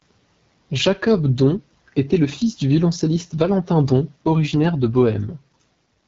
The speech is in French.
Jakob Dont était le fils du violoncelliste Valentin Dont, originaire de Bohème.